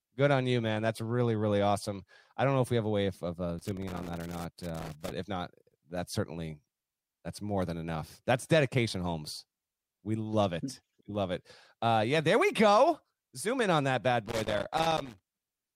Good on you, man. That's really really awesome. I don't know if we have a way of, of uh, zooming in on that or not, uh, but if not, that's certainly that's more than enough. That's dedication, Holmes. We love it. We love it. Uh, yeah, there we go. Zoom in on that bad boy there. Um,